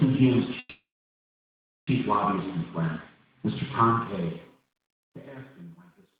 see GM's chief lobbyist in Flint, Mr. Tom Kay, to ask him why this was happening.